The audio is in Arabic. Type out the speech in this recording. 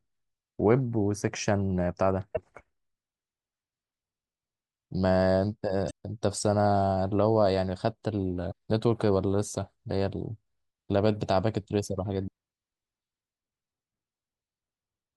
ويب وسيكشن بتاع ده نتورك ما انت آه، انت في سنه اللي هو يعني خدت النتورك ولا لسه اللي هي اللابات بتاع باكت تريسر والحاجات